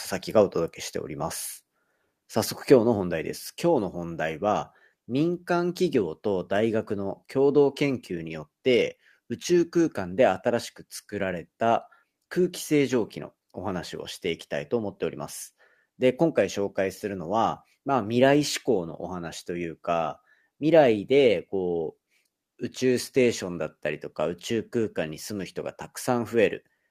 佐々木がお届けしております。早速今日の本題です。今日の本題は民間企業と大学の共同研究によって宇宙空間で新しく作られた空気清浄機のお話をしていきたいと思っております。で、今回紹介するのは、まあ、未来志向のお話というか、未来で、こう、宇宙ステーションだったりとか、宇宙空間に住む人がたくさん増える。